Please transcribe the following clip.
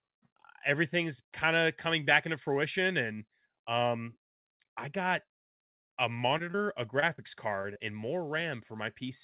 everything's kind of coming back into fruition. And um, I got a monitor, a graphics card, and more RAM for my PC